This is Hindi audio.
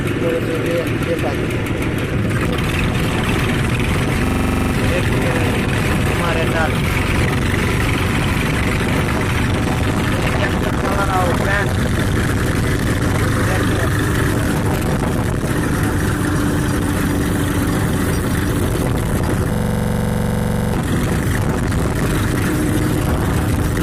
थोड़े से ये साथ